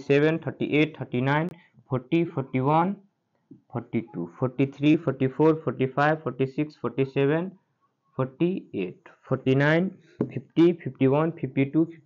seven thirty eight thirty nine forty forty one forty two forty three forty four forty five forty six forty seven forty eight forty nine fifty fifty one fifty two fifty